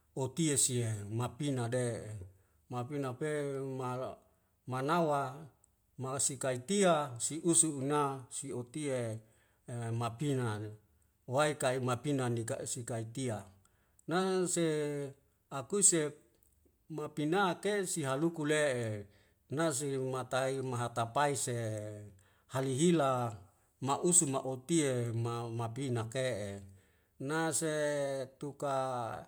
oti'e sie mapina de'e mapina peu malo' manawa masikai tia si usu una sioti'e e mapinane wai kai mapina ne ka'sikai tia naen se akuese mapina ke sihaluku le'e nasi matai mahatapai se hale hila ma'usu maoti'e ma mapina ke'e nase tuka